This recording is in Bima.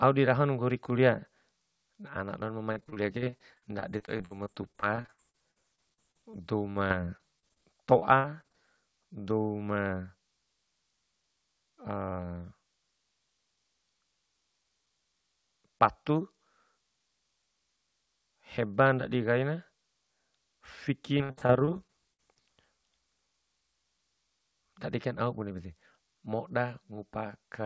Au dirahon nggori kulia, ana dohon ma mai kuliake ndadi toi douma tupa, dauma to'a, douma patu, heba ndadi kain, fikina caru, ndadi kain au bunem ede, moda ngupa